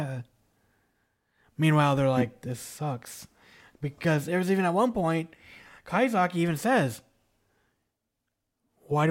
Meanwhile, they're like, this sucks, because there was even at one point, Kaizaki even says, "Why do